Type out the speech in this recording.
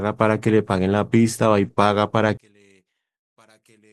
para que le paguen la pista, va y paga para que le, para que le,